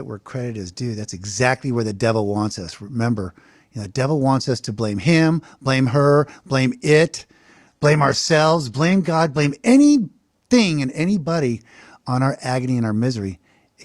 where credit is due, that's exactly where the devil wants us. Remember, you know, the devil wants us to blame him, blame her, blame it, blame ourselves, blame God, blame anything and anybody on our agony and our misery